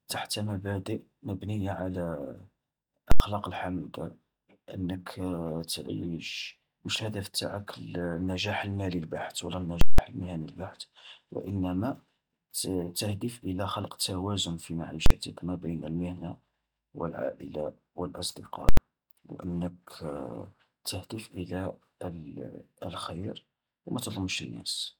تحت مبادئ مبنية على أخلاق الحميدة، أنك تعيش مش الهدف تاعك النجاح المالي البحت ولا النجاح المهني البحت، وإنما ت-تهدف إلى خلق توازن في معيشتك ما بين المهنة والعائلة والأصدقاء وأنك تهدف إلى ال-الخير وما تظلمش الناس.